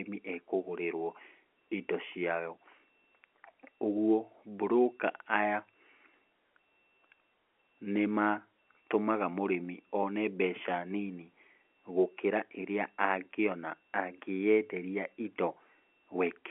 ekũgũrĩrwo indo ciao. Ũguo, mburũka aya, nĩmatũmaga mũrĩmi one mbeca nini gũkĩra iria angĩona akĩyanderia indo we